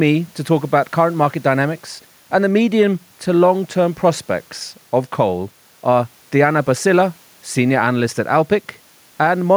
me to talk about current market dynamics and the medium to long term prospects of coal are Diana Basilla, senior analyst at Alpiq, and